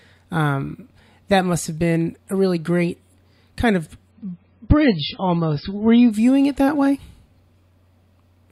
Um, that must have been a really great kind of bridge almost. Were you viewing it that way?